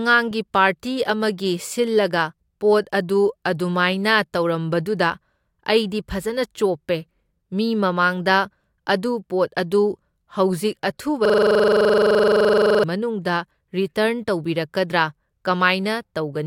ꯑꯉꯥꯡꯒꯤ ꯄꯥꯔꯇꯤ ꯑꯃꯒꯤ ꯁꯤꯜꯂꯒ ꯄꯣꯠ ꯑꯗꯨ ꯑꯗꯨꯃꯥꯏꯅ ꯇꯧꯔꯝꯕꯗꯨꯗ ꯑꯩꯗꯤ ꯐꯖꯅ ꯆꯣꯞꯄꯦ, ꯃꯤ ꯃꯃꯥꯡꯗ ꯑꯗꯨ ꯄꯣꯠ ꯑꯗꯨ ꯍꯧꯖꯤꯛ ꯑꯊꯨꯕꯗ ꯃꯅꯨꯡꯗ ꯔꯤꯇꯔꯟ ꯇꯧꯕꯤꯔꯛꯀꯗ꯭ꯔꯥ ꯀꯃꯥꯏꯅ ꯇꯧꯒꯅꯤ?